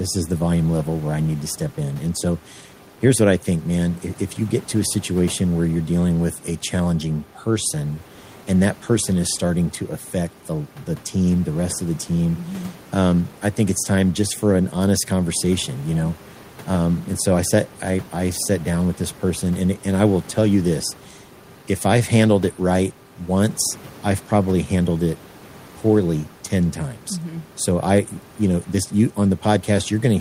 this is the volume level where I need to step in. And so here's what I think, man. If, if you get to a situation where you're dealing with a challenging person, and that person is starting to affect the the team, the rest of the team, mm-hmm. um, I think it's time just for an honest conversation. You know. Um, and so I sat, I, I sat down with this person and, and I will tell you this, if I've handled it right once, I've probably handled it poorly 10 times. Mm-hmm. So I, you know, this you on the podcast, you're going to